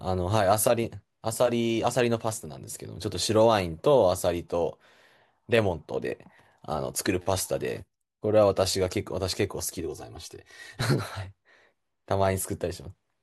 あの、はい、アサリ、アサリ、アサリのパスタなんですけど、ちょっと白ワインとアサリとレモンとで、あの、作るパスタで、これは私が結構、私結構好きでございまして、はい。たまに作ったりします。